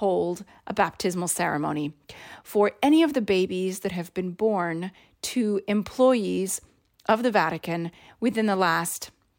hold a baptismal ceremony for any of the babies that have been born to employees of the Vatican within the last